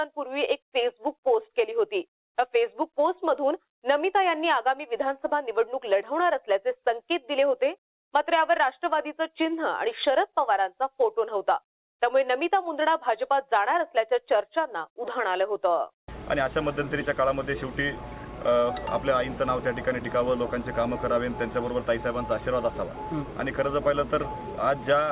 दिवसांपूर्वी एक Facebook post केली होती या फेसबुक पोस्टमधून नमिता यांनी आगामी विधानसभा निवडणूक लढवणार असल्याचे संकेत दिले होते मात्र यावर राष्ट्रवादीचं चिन्ह आणि शरद पवारांचा फोटो नव्हता त्यामुळे नमिता मुंदडा भाजपात जाणार असल्याच्या चर्चांना उधाण आलं होतं आणि अशा मध्यंतरीच्या काळामध्ये शेवटी आपल्या आईंचं नाव त्या ठिकाणी टिकावं लोकांचे कामं करावे आणि त्यांच्याबरोबर ताईसाहेबांचा आशीर्वाद असावा आणि खरं जर पाहिलं तर आज ज्या